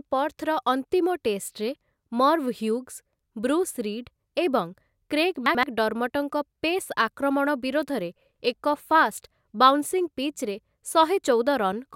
ପର୍ଥ୍‌ର ଅନ୍ତିମ ଟେଷ୍ଟ୍‌ରେ Merv Hughes, Bruce Reid ଏବଂ କ୍ରେଗ୍‌ ମ୍ୟାକଡର୍ମଟ୍‌ଙ୍କ ପେସ୍ ଆକ୍ରମଣ ବିରୋଧରେ ଏକ ଫାଷ୍ଟ୍‌ ବାଉନ୍ସିଂ ପିଚ୍‌ରେ ଶହେ ଚଉଦ ରନ୍